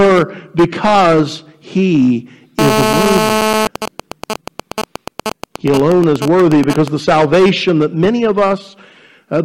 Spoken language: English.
because he is worthy. He alone is worthy because the salvation that many of us uh,